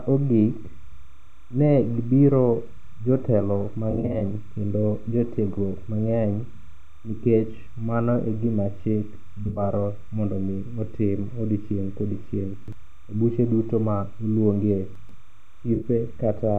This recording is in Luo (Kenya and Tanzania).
ogik, ne gibiro jotelo mang'eny kendo jotiegruok mang'eny nikech mano e gima chik dwaro mondo otim e odiochieng' kodiochieng' e buche duto ma oluonge chife kata